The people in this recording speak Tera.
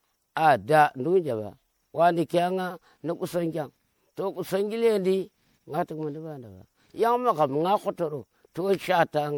a ada nduk nje ɓa wa dukkye nga ni qusonge, to qusangi leni nga tuk mundi mba da mba yang magham nga hutoro to shwata